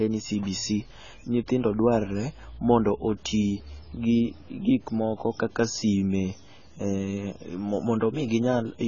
ni cbc nyithindo dwarore ni oti gi gik moko kaka sime mondo mi ginyal